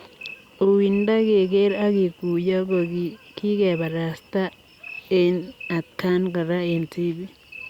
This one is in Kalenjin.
Uindoo kegeer ak kiguiyoo ko kikeparastaa eng atakaan koraa eng tipik.